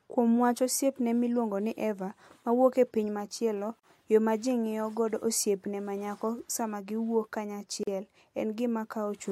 Kuom wach osiepne miluongo ni Eva, mawuok e piny machielo, yo ma ji ng'iyo godo osiepne ma nyako sama giwuok kanyachiel, en gima kawo